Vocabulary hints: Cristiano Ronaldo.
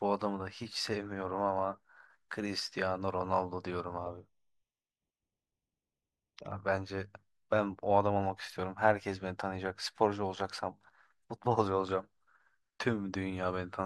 bu adamı da hiç sevmiyorum ama Cristiano Ronaldo diyorum abi. Ya bence ben o adam olmak istiyorum. Herkes beni tanıyacak. Sporcu olacaksam futbolcu olacağım. Tüm dünya beni